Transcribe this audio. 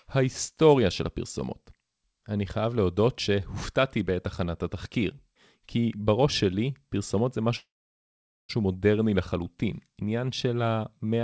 ההיסטוריה של הפרסומות. אני חייב להודות שהופתעתי בעת הכנת התחקיר, כי בראש שלי פרסומות זה משהו מודרני לחלוטין, עניין של ה-100-200